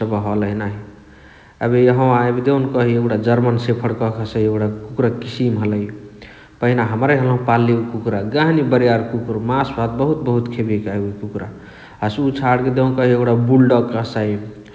सबह हलही नाही । एबे यहाँवा एबे देउन्कही जर्मन सेफर्ण हसइ एगुणा कुकुरा क किसिम हलइ । पहिना हमरही हलहु पालाले उ कुकुरा गहनी बारीयार कुकुर मासु भात बहुत बहुत खेबिहे काही उ कुकुरा । हसे उ छाणके देउकही एगुणा बुल डग कहसाइ ।